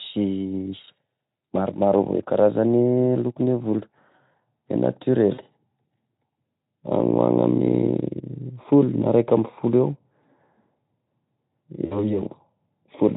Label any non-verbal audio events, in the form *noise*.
Misy maromaro avao karazagny lokony volo i natiorely, *noise* agny ho agny amin'ny folo na iraika amby folo eo, eo folo